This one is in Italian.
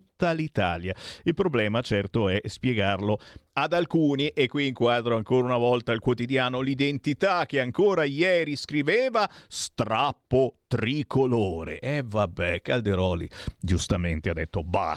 tutta l'Italia. Il problema certo è spiegarlo ad alcuni, e qui inquadro ancora una volta il quotidiano L'identità che ancora ieri scriveva strappo tricolore. E eh vabbè, Calderoli giustamente ha detto basta